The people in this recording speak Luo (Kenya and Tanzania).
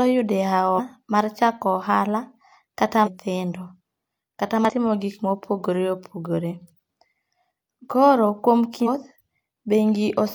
yudoe ahola mar chako ohala kata nyithindo, kata timo gik mopogore opogore. Koro ,kuom kinde mathoth, bengi